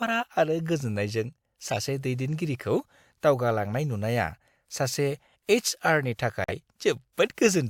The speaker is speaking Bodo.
आरो गोजोन्नायजों सासे दैदेनगिरिखौ दावगालांनाय नुनाया सासे एइच आरनि थाखाय जोबोद गोजोन्थाव